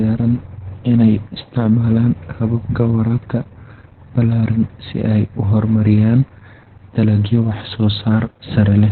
inay isticmaalaan hababka waraabka ballaaran si ay u horumariyaan dalagyo wax-soosaar sare leh.